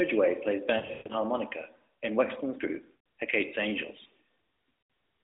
Ridgway plays banjo and harmonica in Wexstun's group Hecate's Angels.